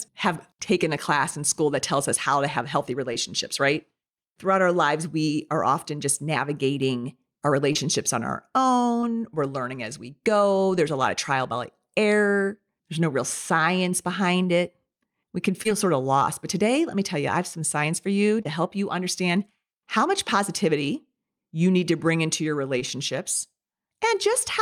have taken a class in school that tells us how to have healthy relationships, right? Throughout our lives, we are often just navigating our relationships on our own. We're learning as we go. There's a lot of trial by error, there's no real science behind it. We can feel sort of lost. But today, let me tell you, I have some science for you to help you understand how much positivity you need to bring into your relationships and just how